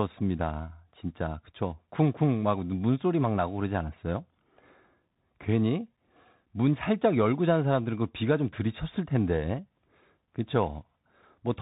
불었습니다. 진짜 그쵸? 쿵쿵 막 문소리 막 나고 그러지 않았어요? 괜히 문 살짝 열고 자는 사람들은 그 비가 좀 들이쳤을 텐데. 그쵸? 뭐